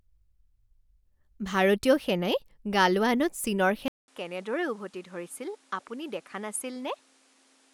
ভাৰতীয় সেনাই গালৱানত চীনৰ সেনাক কেনেদৰে উভতি ধৰিছিল আপুনি দেখা নাছিলনে?